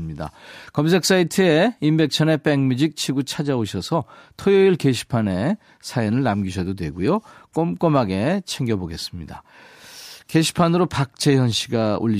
있습니다. 검색 사이트에 인백천의 백뮤직 치고 찾아오셔서 토요일 게시판에 사연을 남기셔도 되고요. 꼼꼼하게 챙겨보겠습니다. 게시판으로 박재현 씨가